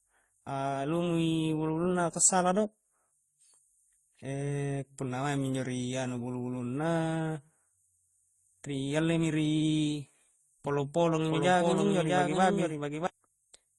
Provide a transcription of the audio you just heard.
a lumu i bulu-bulunna ta'sala do, punna maing minjo ri anu bulu-bulunna, ri alle mi ri polong-polong injo jangang a ri bage-bagei,